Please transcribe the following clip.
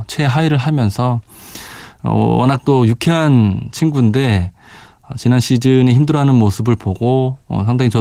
최하위를 하면서 어, 워낙 또 유쾌한 친구인데 지난 시즌에 힘들어하는 모습을 보고 어, 상당히